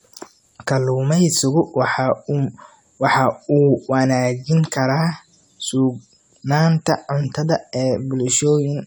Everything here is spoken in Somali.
Kalluumaysigu waxa uu wanaajin karaa sugnaanta cuntada ee bulshooyin